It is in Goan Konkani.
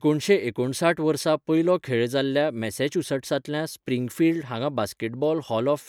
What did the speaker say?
एकुणशे एकूणसठ वर्सा पयलो खेळ जाल्ल्या मॅसॅच्युसेट्सांतल्या स्प्रिंगफील्ड हांगा बास्केटबॉल हॉल ऑफ